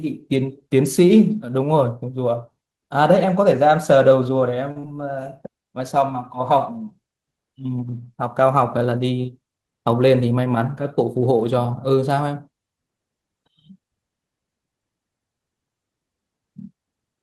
vị tiến tiến sĩ Ờ, đúng rồi cùng rùa à đấy em có thể ra em sờ đầu rùa để em ờ, mai sau mà có học ừ, học cao học hay là đi học lên thì may mắn các cụ phù hộ cho ừ sao em